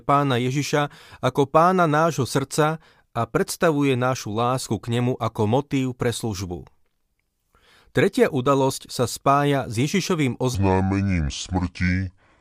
pána Ježiša ako pána nášho srdca a predstavuje našu lásku k nemu ako motív pre službu. Tretia udalosť sa spája s Ježišovým oznámením smrti